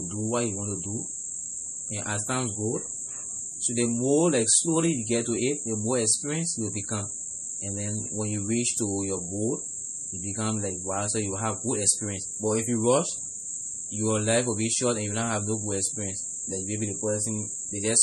do what you want to do and as time go so ley more like slowly you get to it, the more experience you will become and then when you reach to your goal you become like wiser you will have good experience but if you rush your life will be short and you will na have no good experience like maybe ley person ley just